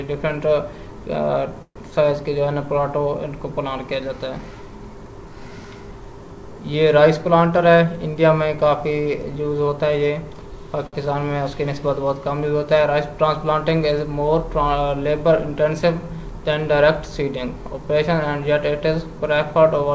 different size के जो है ना पोटैटो इनको प्लांट किया जाता है ये राइस प्लांटर है इंडिया में काफ़ी यूज़ होता है ये पाकिस्तान में उसके नस्बत बहुत कम यूज़ होता है rice transplanting is more labour intensive than direct seeding operation and yet it is preferred over